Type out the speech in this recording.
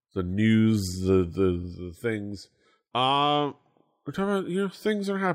the news, the the, the things. Uh, we're talking about you know things that are happening.